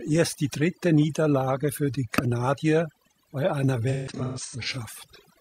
erst die dritte Niederlage für die Kanadier bei einer Weltmeisterschaft.